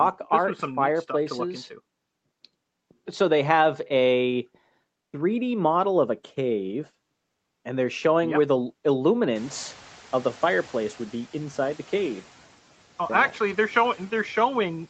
rock art, was some fireplaces, so they have a 3D model of a cave, and they're showing yep. where the illuminance of the fireplace would be inside the cave. Oh, that... actually, they're showing they're showing